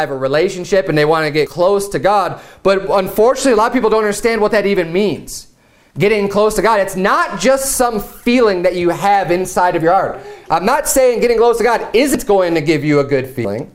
have a relationship, and they want to get close to God. But unfortunately, a lot of people don't understand what that even means getting close to God. It's not just some feeling that you have inside of your heart. I'm not saying getting close to God isn't going to give you a good feeling,